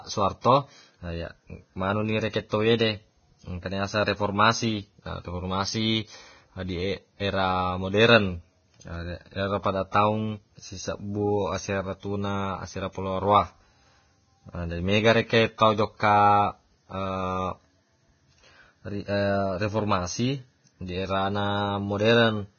Suharto naya- manuni rekeng tawwede engkana yaseng reformasi na etu reformasi die- era moderen na ye- pada taung sisebbu asera ratuna asera pulona aruwa. Jadi mega rekeng tau jokka ri reformasi di erana moderen,